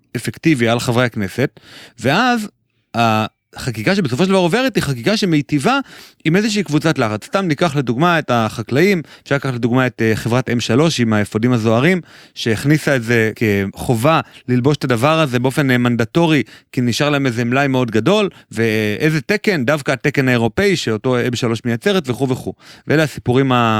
אפקטיבי על חברי הכנסת, ואז חקיקה שבסופו של דבר עוברת היא חקיקה שמיטיבה עם איזושהי קבוצת לחץ. סתם ניקח לדוגמה את החקלאים, אפשר לקחת לדוגמה את אה, חברת M3 עם האפודים הזוהרים, שהכניסה את זה כחובה ללבוש את הדבר הזה באופן אה, מנדטורי, כי נשאר להם איזה מלאי מאוד גדול, ואיזה תקן, דווקא התקן האירופאי שאותו M3 מייצרת וכו' וכו'. ואלה הסיפורים